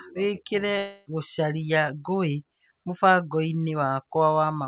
wĩkĩre gũceria ngui mũbango-inĩ wakwa wa